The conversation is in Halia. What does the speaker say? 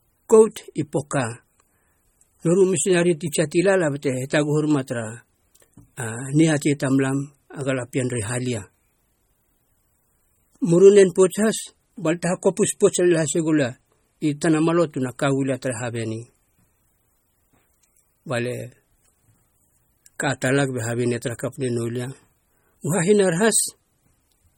Kot i poka, nori u misinari titsia ti lala bate hitaguhu ruma tara niatei tamlam a galapien ri halia. Murunen pouts has bal te hakopis pouts lel hasi gula i tanamalo tuna kau lia tere habeni. Balie ka talag be habenie tara kap ne noulia, u hahinar has